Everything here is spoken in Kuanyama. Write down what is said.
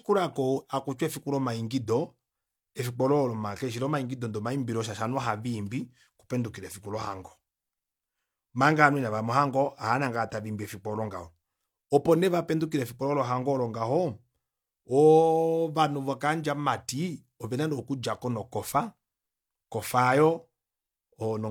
kashikulako hakuti efiku lomaingido efiku oolo kalishi lomaingido ndee omaimbilo shaashi ovanhu ohavaimbi oku pendukila efiku lohango omanga aanhu inavaya mohangano ohaa nangala tava imbi efiku oolo ngaho opo nee mefiku lohango olo ngaho oo ovanhu vokaandja mumati ovena nee okudjako nokofa okofa aayo